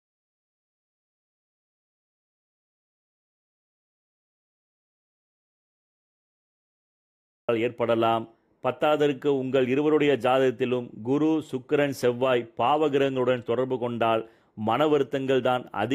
ஏற்படலாம் பத்தாதற்கு உங்கள் இருவருடைய ஜாதகத்திலும் குரு சுக்கரன் செவ்வாய் பாவகிரகங்களுடன் தொடர்பு கொண்டால் மன வருத்தங்கள் தான்